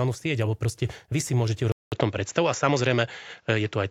sieť, alebo proste vy si môžete urobiť o tom predstavu a samozrejme e, je tu aj